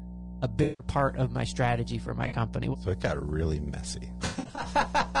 a bigger part of my strategy for my company so it got really messy i